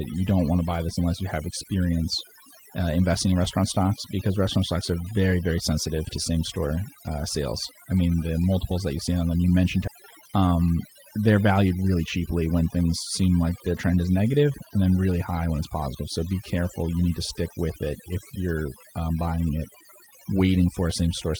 you don't want to buy this unless you have experience uh, investing in restaurant stocks because restaurant stocks are very, very sensitive to same store uh, sales. I mean, the multiples that you see on them, you mentioned Um, they're valued really cheaply when things seem like the trend is negative and then really high when it's positive. So be careful. You need to stick with it if you're um, buying it, waiting for same store